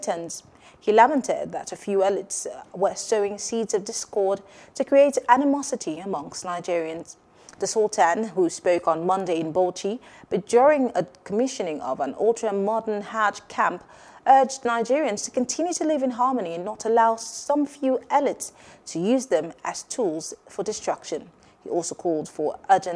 Satans. He lamented that a few elites uh, were sowing seeds of discord to create animosity amongst Nigerians. The Sultan, who spoke on Monday in Bauchi, but during a commissioning of an ultra-modern Hajj camp, urged Nigerians to continue to live in harmony and not allow some few elites to use them as tools for destruction. He also called for urgent